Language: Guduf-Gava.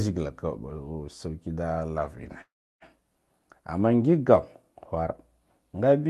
yazgila kawai mɓo sauki da lavin amma nging kam whara ngabi